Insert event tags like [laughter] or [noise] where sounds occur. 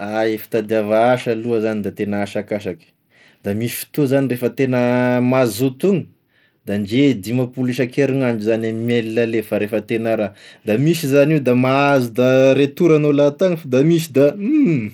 I fitadiava asa lo zany da tena asakasaky, da misy fotoa zany refa tena [hesitation] mazoto ogno, da ndre dimampolo isan-kerignandro zagne mail alefa refa tena raha, da misy zany io da [hesitation] mahazo da retour anao lahatagny fa misy da [noise]